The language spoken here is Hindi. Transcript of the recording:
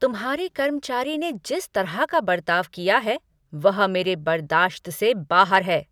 तुम्हारे कर्मचारी ने जिस तरह का बरताव किया है वह मेरे बर्दाश्त से बाहर है।